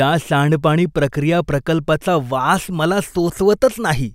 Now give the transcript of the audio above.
या सांडपाणी प्रक्रिया प्रकल्पाचा वास मला सोसवतच नाही.